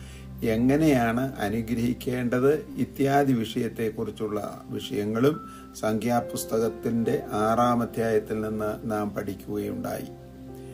എങ്ങനെയാണ് അനുഗ്രഹിക്കേണ്ടത് ഇത്യാദി വിഷയത്തെക്കുറിച്ചുള്ള വിഷയങ്ങളും സംഖ്യാപുസ്തകത്തിൻ്റെ ആറാം അധ്യായത്തിൽ നിന്ന് നാം പഠിക്കുകയുണ്ടായി